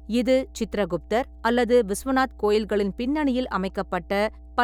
இது சித்ரகுப்தர் அல்லது விஸ்வநாத் கோயில்களின் பின்னணியில் அமைக்கப்பட்ட